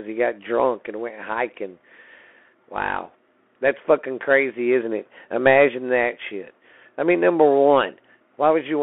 he got drunk and went hiking. Wow. That's fucking crazy, isn't it? Imagine that shit. I mean, number one, why would you